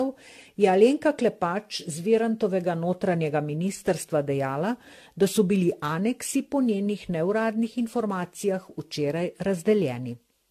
je Alenka Klepač z Virantovega notranjega ministrstva dejala, da so bili aneksi po njenih neuradnih informacijah včeraj razdeljeni.